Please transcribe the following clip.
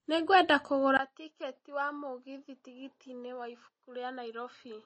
Nĩ ngwenda kũgũra tikiti wa mũgithi tigiti -inĩ wa ibũkũ rĩa nairobi